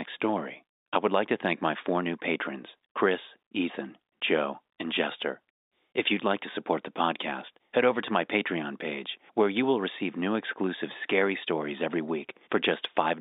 next story, I would like to thank my four new patrons Chris, Ethan, Joe, and Jester. If you'd like to support the podcast, head over to my Patreon page, where you will receive new exclusive scary stories every week for just